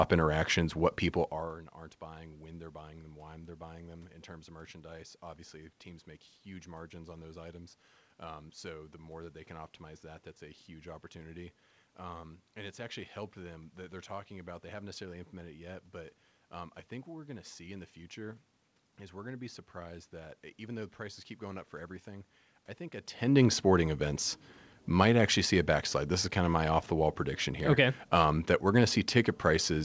interactions, what people are and aren't buying, when they're buying them, why they're buying them in terms of merchandise. Obviously, teams make huge margins on those items. Um, so the more that they can optimize that, that's a huge opportunity. Um, and it's actually helped them that they're talking about, they haven't necessarily implemented it yet, but um, I think what we're going to see in the future is we're going to be surprised that even though the prices keep going up for everything, I think attending sporting events – might actually see a backslide. This is kind of my off the wall prediction here. Okay. Um, that we're going to see ticket prices